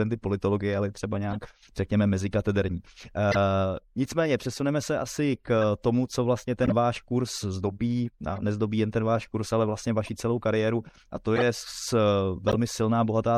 politologie, ale třeba nějak, řekněme, mezikatederní. Uh, eh, nicméně, přesuneme se asi k tomu, co vlastně ten váš kurz zdobí, a nezdobí jen ten váš kurz, ale vlastně vlastně vaši celou kariéru a to je s, velmi silná, bohatá